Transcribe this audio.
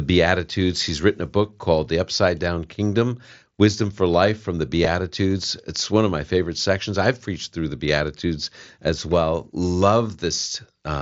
Beatitudes. He's written a book called The Upside Down Kingdom: Wisdom for Life from the Beatitudes. It's one of my favorite sections. I've preached through the Beatitudes as well. Love this uh,